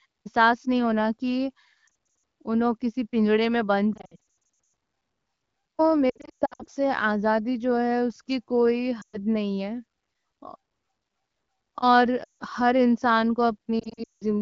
نہیں ہونا کہ انہوں کسی پنجرے میں بند ہے میرے حساب سے آزادی جو ہے اس کی کوئی حد نہیں ہے اور ہر انسان کو اپنی